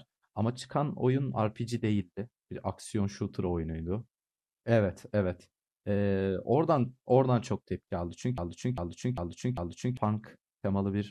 Ama çıkan oyun RPG değildi. Bir aksiyon shooter oyunuydu. Evet, evet. Eee, oradan oradan çok tepki aldı. Çünkü Cyberpunk temalı bir